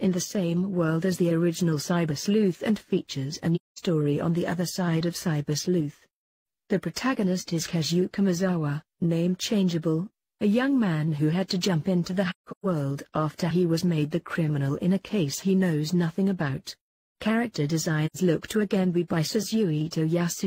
in the same world as the original Cyber Sleuth and features a new story on the other side of Cyber Sleuth. The protagonist is Keisuke Amazawa, named Changeable, a young man who had to jump into the hacker world after he was made the criminal in a case he knows nothing about. Character designs look to again be by Suzuhito Yasuda.